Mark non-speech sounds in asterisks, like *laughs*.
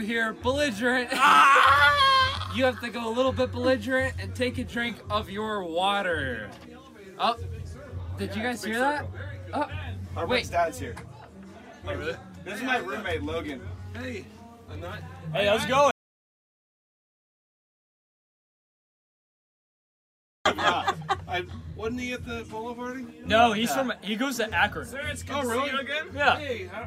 hear belligerent, ah! you have to go a little bit belligerent and take a drink of your water. Oh, did yeah, you guys hear circle. that? Oh, Our wait. dad's here. Wait, really? This is my roommate, Logan. Hey. I'm not. Hey, how's it going? *laughs* I, wasn't he at the polo party? No, he's yeah. from. He goes to Akron. Sir, it's good oh, really? to see you again. Yeah. Hey, how,